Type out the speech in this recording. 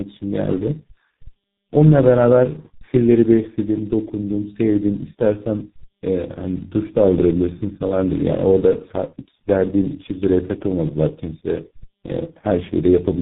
için geldi. Onunla beraber filleri besledim, dokundum, sevdim. İstersen e, hani duş da aldırabilirsin falan dedi. Yani orada saat iki- verdiğim 200 liraya takılmadılar kimse. E, her şeyi de yapabiliyordum